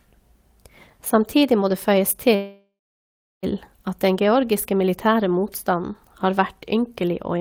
Samtidig må det føyes til at den georgiske militære motstanden har vært ynkelig og